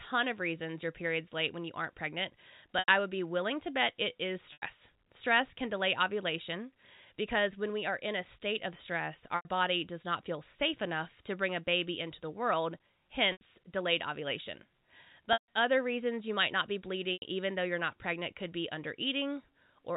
ton of reasons your period's late when you aren't pregnant, but I would be willing to bet it is stress. Stress can delay ovulation because when we are in a state of stress, our body does not feel safe enough to bring a baby into the world, hence, delayed ovulation. But other reasons you might not be bleeding, even though you're not pregnant, could be under eating or